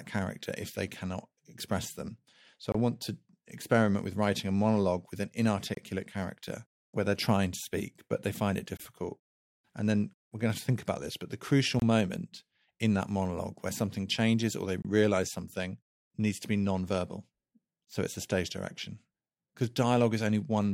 character if they cannot express them so i want to experiment with writing a monologue with an inarticulate character where they're trying to speak but they find it difficult and then we're going to have to think about this but the crucial moment in that monologue where something changes or they realize something needs to be non-verbal. So it's a stage direction. Because dialogue is only one